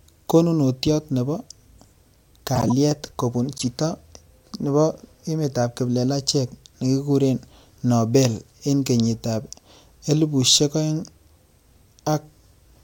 kononotiot nebo kaliet kobun chito nebo emet ab kiplelachek nekikuren nobel en kenyit ab elibushek oeng ak